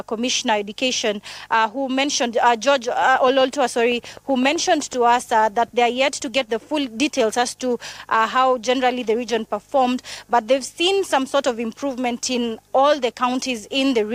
commissioner education who mentioned, George uh, Ololtua, sorry, who mentioned to us that that they are yet to get the full details as to uh, how generally the region performed, but they've seen some sort of improvement in all the counties in the